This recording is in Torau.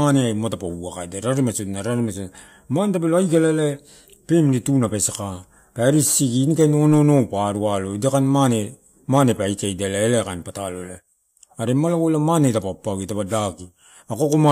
maneai ma tadapa waka edia raremai sodina, raremai sodina, mane tapelo aikala ela pemili tuna pe saka, pa arisisiki, ini kain onoonou pa alo, ida kain mane, mane dapa papagi dapa daki ako akomala